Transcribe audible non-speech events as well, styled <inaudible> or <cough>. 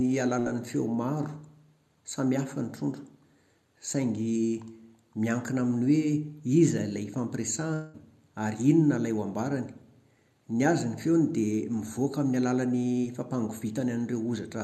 alàlan'ny feo maro-o samihafa ny trondro, saingy <hesitation> miankina amin'ny hoe iza ilay ifampiresahany ary inona ilay ho ambarany. Ny azy ny feony dia mivoaka amin'ny alàlan'ny <hesitation> fampangovitany an'ireo hozatra